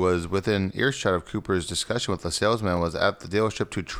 was within earshot of Cooper's discussion with the salesman, was at the dealership to